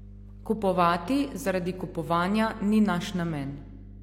Kupovati zaradi kupovanja ni naš namen.